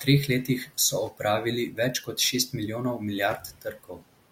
treh letih so opravili več kot šest milijonov milijard trkov.